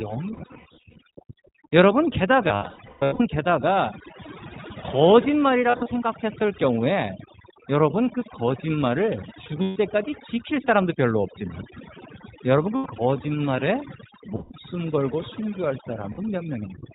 0이에요. 여러분 게다가 여러분 게다가 거짓말이라고 생각했을 경우에 여러분 그 거짓말을 죽을 때까지 지킬 사람도 별로 없지만 여러분 그 거짓말에 목숨 걸고 순교할 사람은 몇 명이나 될까요?